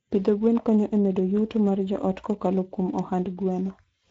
Pidho gwen konyo e medo yuto mar joot kokalo kuom ohand gweno.